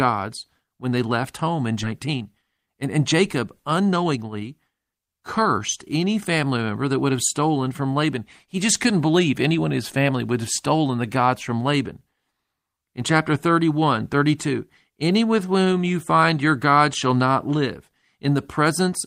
gods when they left home in 19. And, and Jacob unknowingly cursed any family member that would have stolen from Laban. He just couldn't believe anyone in his family would have stolen the gods from Laban. In chapter 31, 32, any with whom you find your God shall not live in the presence